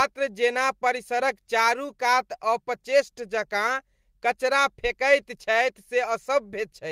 छात्र जेना परिसरक चारूकात अपचेष्ट जकाँ कचरा फेकैत छथि से असभ्य